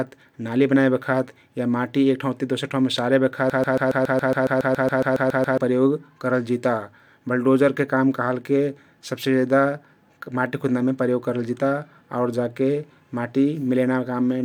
नाली बनाइ बखत या माटी एक ठाउँति दोसर ठाउँमे सारे बखत प्रयोग करल जिता । बल्डोजरके काम कहलके सबसे जेदा माटी खुदनामे प्रोयोग करल जिता आउ जाके माटी मिलैनामे,